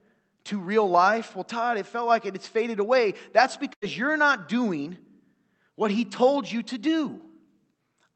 To real life. Well, Todd, it felt like it, it's faded away. That's because you're not doing what he told you to do.